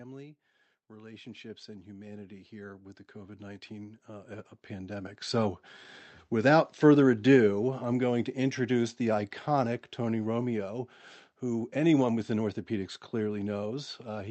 family, relationships, and humanity here with the COVID 19 uh, uh, uh pandemic. So, without further ado, I'm going to introduce the iconic Tony Romeo, who anyone within orthopedics clearly knows. Uh,